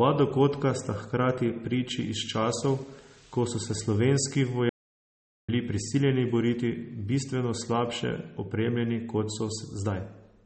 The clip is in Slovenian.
dogodka sta hkrati priči iz časov, ko so se slovenski vojaki bili prisiljeni boriti bistveno slabše opremljeni, kot so zdaj.